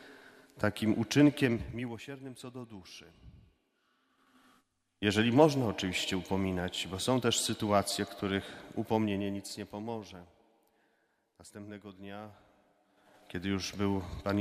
takim uczynkiem miłosiernym co do duszy. Jeżeli można oczywiście upominać, bo są też sytuacje, w których upomnienie nic nie pomoże. Następnego dnia, kiedy już był Pan